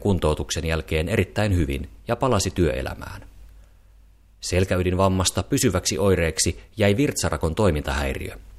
kuntoutuksen jälkeen erittäin hyvin ja palasi työelämään. Selkäydinvammasta pysyväksi oireeksi jäi virtsarakon toimintahäiriö.